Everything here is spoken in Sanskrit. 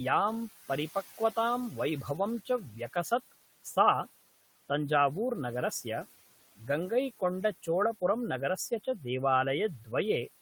यां परिपक्वतां वैभवं च व्यकसत् सा तञ्जावूर्नगरस्य, गङ्गैकोण्डचोळपुरम्नगरस्य च देवालयद्वये